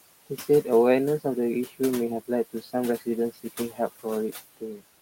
he said awareness of the issue may have led to some residents seeking help for it too